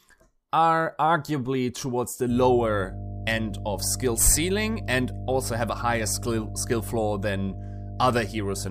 are arguably towards the lower end of skill ceiling and also have a higher skill skill floor than other heroes in